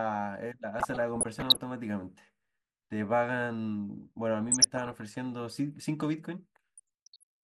sea, él hace la conversión automáticamente. Te pagan, bueno, a mí me estaban ofreciendo 5 Bitcoin,